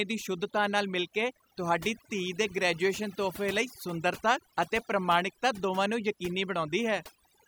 ਦੀ ਸ਼ੁੱਧਤਾ ਦੇ ਨਾਲ ਮਿਲ ਕੇ, ਤੁਹਾਡੀ ਧੀ ਦੇ ਗ੍ਰੈਜੂਏਸ਼ਨ ਤੋਹਫ਼ੇ ਲਈ ਸੁੰਦਰਤਾ ਅਤੇ ਪ੍ਰਮਾਣਿਕਤਾ ਦੋਵਾਂ ਨੂੰ ਯਕੀਨੀ ਬਣਾਉਂਦੀ ਹੈ।